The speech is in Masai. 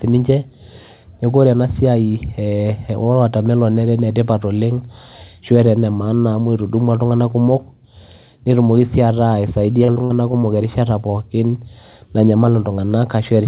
neeku oree enaa siai netaa ene tipat oleng amuu etudumua ilntunganak kumok nisaidia sii erishata niyieu